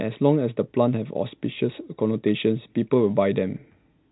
as long as the plants have auspicious connotations people will buy them